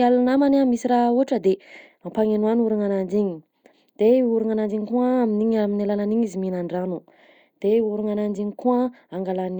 namany a misy raha ohatra de ampagnenoany oronananjy igny, de oronananjy igny koa amin'igny amin'ny alalan'igny izy mihinan-drano, de oronananjy igny koa angalany